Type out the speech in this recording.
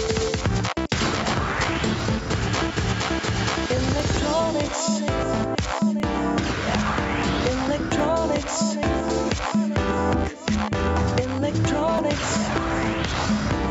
Electronics. Electronics. Electronics. Electronics.